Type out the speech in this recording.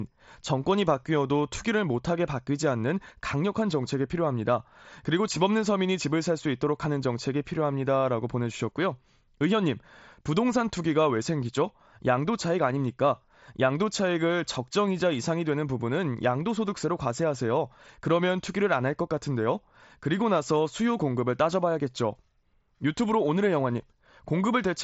정권이 바뀌어도 투기를 못하게 바뀌지 않는 강력한 정책이 필요합니다. 그리고 집 없는 서민이 집을 살 수 있도록 하는 정책이 필요합니다. 라고 보내주셨고요. 의현님, 부동산 투기가 왜 생기죠? 양도 차익 아닙니까? 양도 차익을 적정이자 이상이 되는 부분은 양도소득세로 과세하세요. 그러면 투기를 안 할 것 같은데요. 그리고 나서 수요 공급을 따져봐야겠죠. 유튜브로 오늘의 영화님. 공급을 대체